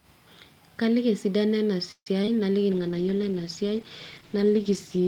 kaliki esidano ena siai, naliki, irng'anayio lena siai, naliki sii,